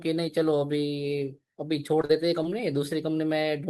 कि नहीं चलो अभी अभी छोड़ देते हैं कंपनी दूसरी कंपनी में